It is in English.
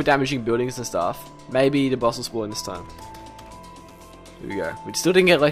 damaging buildings and stuff. Maybe the boss will spawn this time. Here we go. We still didn't get